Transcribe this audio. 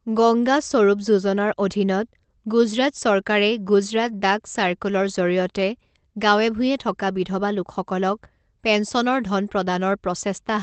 গংগা স্বৰূপ যোজনাৰ অধীনত গুজৰাট চৰকাৰে গুজৰাট ডাক চাৰ্কোলৰ জৰিয়তে গাঁৱে ভূঁঞে থকা বিধবা লোকসকলক পেন্সনৰ ধন প্ৰদানৰ প্ৰচেষ্টা